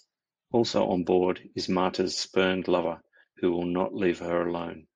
Also on board is Marta's spurned lover, who will not leave her alone.